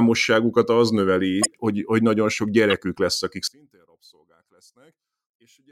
számosságukat az növeli, hogy, hogy nagyon sok gyerekük lesz, akik szintén rabszolgák lesznek, és